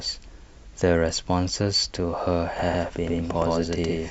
the responses to her have been positive